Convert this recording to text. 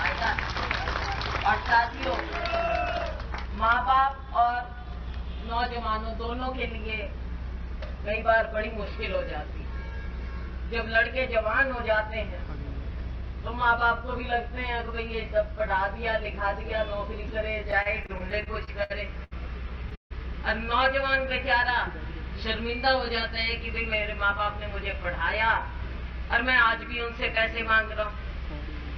फायदा है और साथियों माँ बाप और नौजवानों दोनों के लिए कई बार बड़ी मुश्किल हो जाती है जब लड़के जवान हो जाते हैं तो माँ बाप को भी लगते हैं कि भाई ये सब पढ़ा दिया लिखा दिया नौकरी करे जाए ढूंढे कुछ करे और नौजवान बेचारा शर्मिंदा हो जाता है कि भाई मेरे माँ बाप ने मुझे पढ़ाया और मैं आज भी उनसे पैसे मांग रहा हूँ